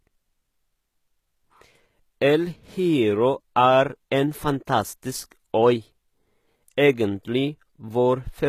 El Hierro er en fantastisk øy (egentlig vår